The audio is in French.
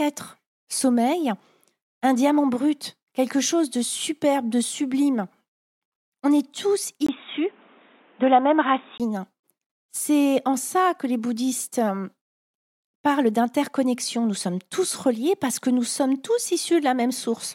être sommeil, un diamant brut, quelque chose de superbe, de sublime. On est tous issus de la même racine. C'est en ça que les bouddhistes parlent d'interconnexion. Nous sommes tous reliés parce que nous sommes tous issus de la même source.